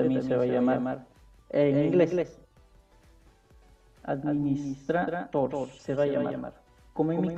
también se va a llamar en inglés. Administrators se va a llamar. Como en